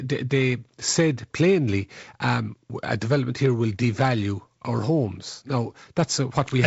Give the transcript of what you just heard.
they, they said plainly, um, a development here will devalue our homes. Now that's uh, what we I